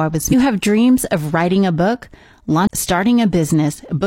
I was you have dreams of writing a book, launching starting a business,